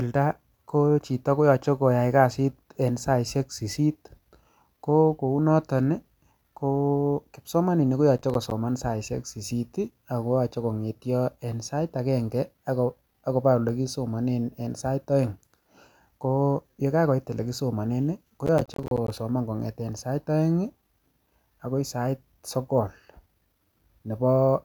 kochito koyoche koyai kasishek en saishek sisit ko kounoton ii ko kipsomaninik koyoche kosoman saishek sisit ii ak koyoche kongetyo en sait agenge akoba elekisomonen en sait oeng, ko ye kakoit olekisomonen ii koyoche kosoman kongeten sait oeng ii akoi sait sogol